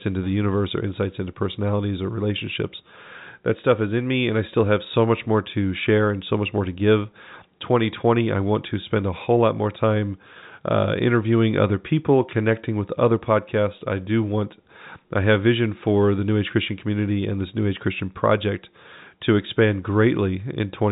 into the universe or insights into personalities or relationships. That stuff is in me, and I still have so much more to share and so much more to give. 2020, I want to spend a whole lot more time uh, interviewing other people, connecting with other podcasts. I do want, I have vision for the New Age Christian community and this New Age Christian project to expand greatly in